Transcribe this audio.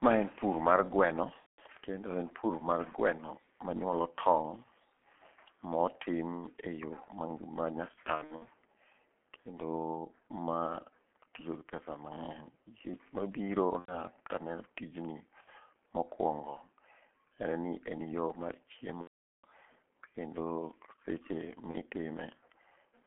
Ma en pur mar gweno, kendo en pur mar gweno manyuolo tong' motim e i yo manyasani kendo matiyo pesa mang'eny. Gima birona kaneno tijni mokwongo en ni, en yo mar chiemo kendo seche mitime